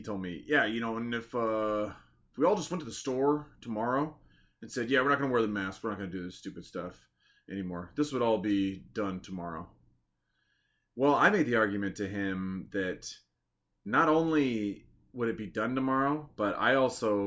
told me, yeah, you know, and if uh, if we all just went to the store tomorrow and said, "Yeah, we're not going to wear the mask. We're not going to do this stupid stuff anymore. This would all be done tomorrow." Well, I made the argument to him that not only would it be done tomorrow, but I also